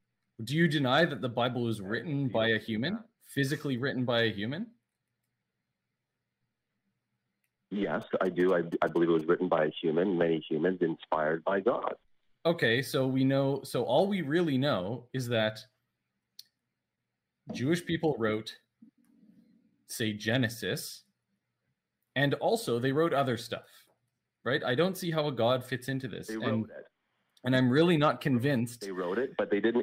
Do you deny that the Bible was written by a human, physically written by a human? Yes, I do. I, I believe it was written by a human, many humans, inspired by God. Okay, so we know, so all we really know is that Jewish people wrote, say, Genesis, and also they wrote other stuff, right? I don't see how a god fits into this. They wrote and, it, and I'm really not convinced. They wrote it, but they didn't